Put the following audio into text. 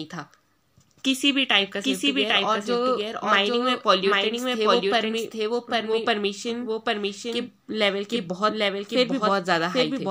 था किसी भी टाइप का सेफ्टी गेयर और जो माइनिंग में पॉल्यूटेंट्स थे वो परमी वो परमिशन के लेवल के बहुत फिर भी